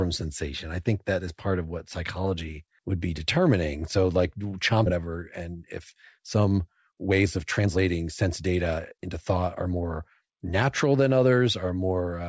sensation. I think that is part of what psychology would be determining. So like Chomsky whatever. And if some ways of translating sense data into thought are more natural than others are more, uh,